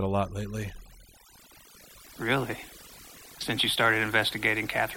a lot lately. Really? Since you started investigating Catherine's